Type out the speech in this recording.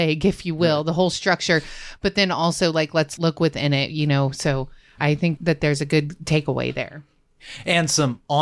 leg, if you will, the whole structure. But then also like let's look within it, you know. So I think that there's a good takeaway there. And some on